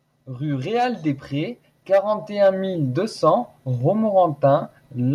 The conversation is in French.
Rue Réal des Prés, quarante et un mille deux cents Romorantin-Lanthenay